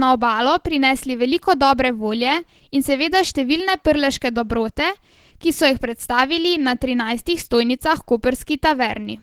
na Obalo prinesli veliko dobre volje in seveda številne prleške dobrote, ki so jih predstavili na trinajstih stojnicah v koprski Taverni.